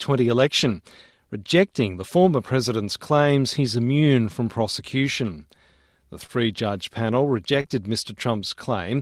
election, rejecting the former president's claims he's immune from prosecution. The three judge panel rejected Mr. Trump's claim